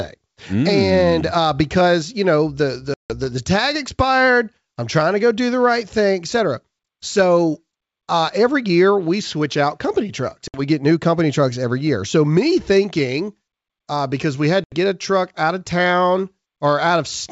Mm. And hmm. uh, because, you know, the, the, the the tag expired, I'm trying to go do the right thing, etc. So uh, every year we switch out company trucks we get new company trucks every year. So me thinking, uh, because we had get a truck out of town or out of